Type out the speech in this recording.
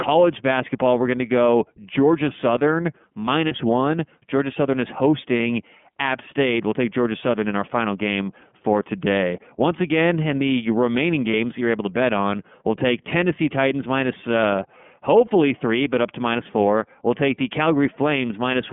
college basketball. We're going to go Georgia Southern minus one. Georgia Southern is hosting App State. We'll take Georgia Southern in our final game for today. Once again, in the remaining games that you're able to bet on, we'll take Tennessee Titans minus, uh, hopefully three, but up to minus four. We'll take the Calgary Flames minus